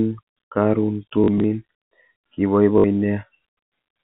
karun tumin kiboiboi nea